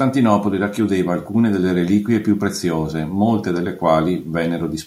Costantinopoli racchiudeva alcune delle reliquie più preziose, molte delle quali vennero